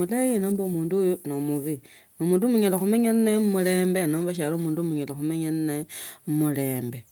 omulayi nomba amundu huyu no omubii, ne omundu mnyala khumanya ninaye mumelembe nomba shiali mundu mmanya khumenya naye mumelembe.